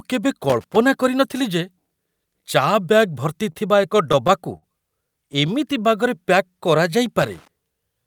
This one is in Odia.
କେବେ କଳ୍ପନା କରିନଥିଲି ଯେ ଚା' ବ୍ୟାଗ୍ ଭର୍ତ୍ତି ଥିବା ଏକ ଡବାକୁ ଏମିତି ବାଗରେ ପ୍ୟାକ୍ କରାଯାଇପାରେ,